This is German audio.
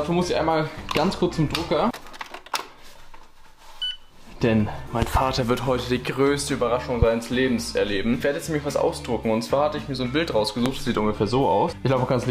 dafür muss ich einmal ganz kurz zum Drucker. Denn mein Vater wird heute die größte Überraschung seines Lebens erleben. Ich werde jetzt nämlich was ausdrucken. Und zwar hatte ich mir so ein Bild rausgesucht. Das sieht ungefähr so aus. Ich glaube, man kann es